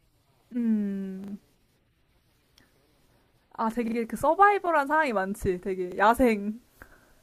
음. 아 되게 그 서바이벌한 상황이 많지. 되게 야생.